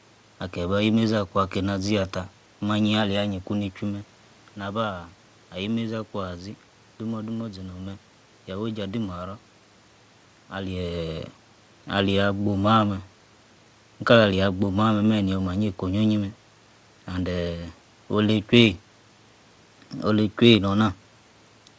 kaba yizmeizi akua Keinazi-yaka mah-nyi alía-nyi-ku ni-chwui meh, naba, ah, atimerzi akuah azí, dumor-dumor zinornor yah wueijei adi-marror, alikech, alía-gbo mah-meh, inkalalia-gbomah-meh-meh nei omah nyeika. ononu meh, and-theng, oleichion, olei-chweiyi nor-nat